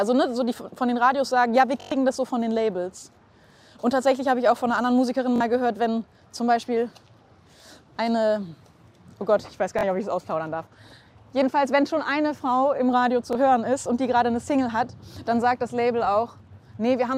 Also ne, so die von den Radios sagen, ja, wir kriegen das so von den Labels. Und tatsächlich habe ich auch von einer anderen Musikerin mal gehört, wenn zum Beispiel eine, oh Gott, ich weiß gar nicht, ob ich es ausplaudern darf. Jedenfalls, wenn schon eine Frau im Radio zu hören ist und die gerade eine Single hat, dann sagt das Label auch, nee, wir haben